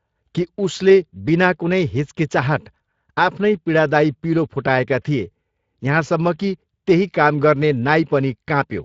कि उसले बिना कुनै हिचकिचाहट आफ्नै पीडादायी पिलो फु़टाएका थिए, यहाँसम्म कि त्यही काम गर्ने नाई पनि काँप्यो।